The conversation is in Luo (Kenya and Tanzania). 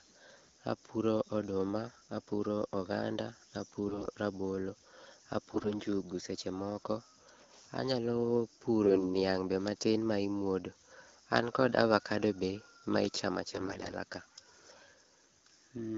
Apuro oduma, apuro oganda, apuro rabolo, apuro njugu seche moko. Anyalo puro niang' be matin ma imuodo. An kod avocado be ma ichamo achama dalaka.[Mmhh].